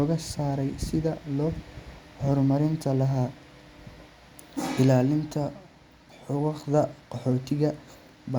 xoogga saaray sidii loo horumarin lahaa ilaalinta xuquuqda qaxootiga,